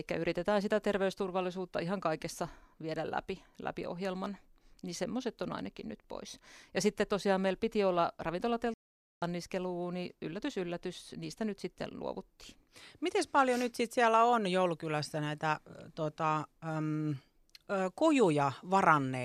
yritetään sitä terveysturvallisuutta ihan kaikessa viedä läpi, läpi ohjelman niin semmoiset on ainakin nyt pois. Ja sitten tosiaan meillä piti olla ravintolatelttaa anniskelua, niin yllätys, yllätys, niistä nyt sitten luovuttiin. Miten paljon nyt sitten siellä on joulukylässä näitä tota, um kojuja varanneita